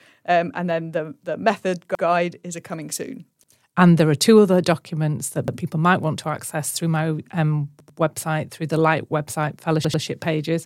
Um, and then the, the method guide is a coming soon. And there are two other documents that people might want to access through my um, website, through the LITE website fellowship pages.